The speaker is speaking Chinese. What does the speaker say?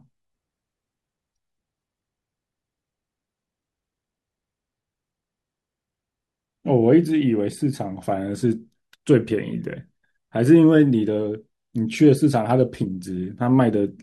哦，我一直以为市场反而是最便宜的欸还是因为你的你去的市场，它的品质，它卖的